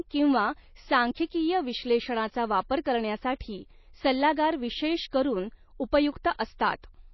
किंवा सांख्यिकीय विश्लेषणाचा वापर करण्यासाठी सल्लागार विशेष करून उपयुक्त असतात.